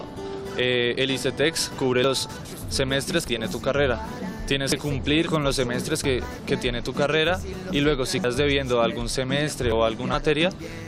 Eh, el ICETEX cubre los semestres tiene tu carrera. Tienes que cumplir con los semestres que, que, tiene tu carrera y luego si quedas debiendo algún semestre o alguna materia,